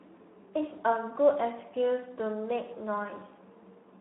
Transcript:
it's a good excuse to make noise